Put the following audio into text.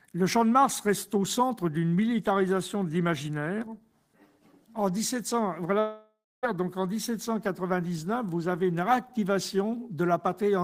Le Champ de Mars reste au centre d'une militarisation de l'imaginaire. En voilà dire. Donc en 1799, vous avez une réactivation de la patrie en